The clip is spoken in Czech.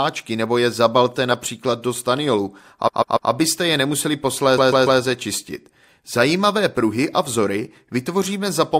háčky nebo je zabalte například do staniolu, abyste je nemuseli posléze čistit. Zajímavé pruhy a vzory vytvoříme za